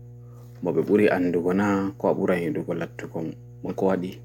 mo ɓe ɓuri anɗugo naa ko a ɓuran yiɗugo lattugo mo ko waɗi